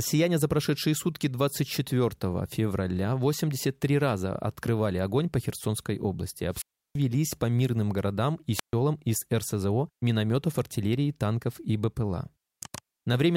Россияне за прошедшие сутки 24 февраля 83 раза открывали огонь по Херсонской области. велись по мирным городам и селам из РСЗО, минометов, артиллерии, танков и БПЛА. На временно